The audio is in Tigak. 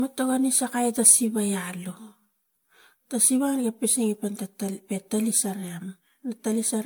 ma togon isakai ta siva al ta siva are ga pasai pata talis alem a talis